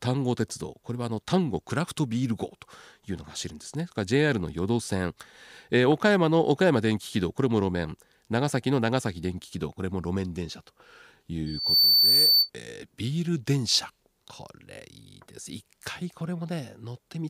丹後鉄道これはあの丹後クラフトビール号というのが走るんですねそれから JR の淀線、えー、岡山の岡山電気軌道これも路面長崎の長崎電気軌道これも路面電車ということで、えー、ビール電車これいいです一回これもね乗ってみ